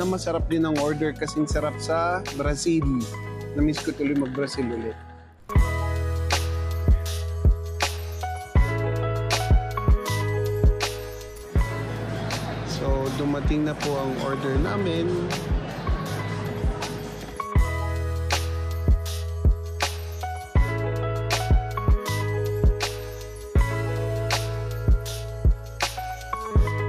masarap din ang order kasi sarap sa Brazil. Namiss ko tuloy mag-Brazil ulit. So, dumating na po ang order namin.